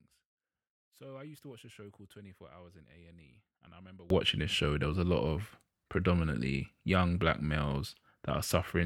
things. So I used to watch a show called 24 Hours in A&E, and I remember watching this show. There was a lot of predominantly young black males that are suffering